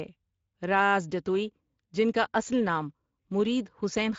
رازجتوئی جن کا اصل نام مرید حسین